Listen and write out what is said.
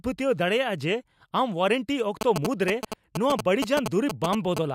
ᱯᱟᱹᱛᱭᱟᱹᱣ ᱫᱟᱲᱮᱭᱟᱜᱼᱟ ᱡᱮ ᱟᱢ ᱳᱣᱟᱨᱮᱱᱴᱤ ᱚᱠᱛᱚ ᱢᱩᱫᱽ ᱨᱮ ᱱᱚᱶᱟ ᱵᱟᱹᱲᱤᱡᱟᱱ ᱫᱩᱨᱤᱵ ᱵᱟᱢ ᱵᱚᱫᱚᱞᱟ